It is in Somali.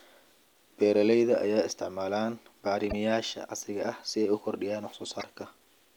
Beeralayda ayaa isticmaala bacrimiyeyaasha casriga ah si ay u kordhiyaan wax soo saarka.